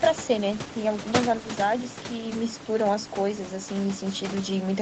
pra ser, né? Tem algumas amizades que misturam as coisas, assim, em sentido de muita